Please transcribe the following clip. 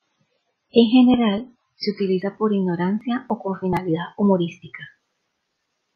En general, se utiliza por ignorancia o con finalidad humorística.